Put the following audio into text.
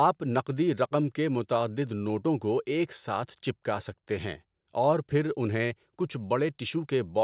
آپ نقدی رقم کے متعدد نوٹوں کو ایک ساتھ چپکا سکتے ہیں اور پھر انہیں کچھ بڑے ٹشوکے